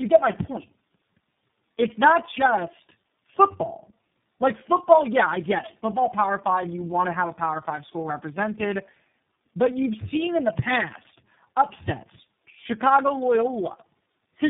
get my point. It's not just football. Like football, yeah, I get it. Football Power Five, you want to have a Power Five school represented, but you've seen in the past upsets. Chicago Loyola,